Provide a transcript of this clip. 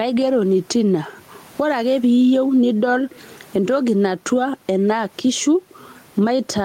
enkaigeroni Tina, " ore ake peyieu nidol entoki natua ena kishu, maitaa